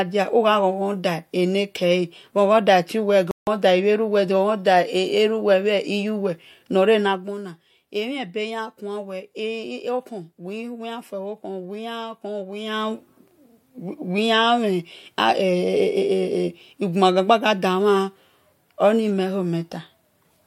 ugha ghon ghon du etiuwe ghon ghon dai ebhieruwe eruwe bhi iyuwe nor re nagbona emhebe yan kuan weh wi gbafo bho khon wi-yan ghon wi-yan mhen e̱ e̱ gbagan gbagan da mhan oni meh ho-ni meh tah